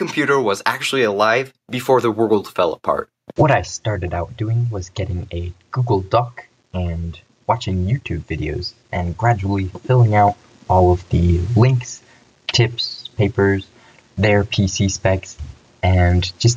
computer was actually alive before the world fell apart. What I started out doing was getting a Google Doc and watching YouTube videos and gradually filling out all of the links, tips, papers, their PC specs, and just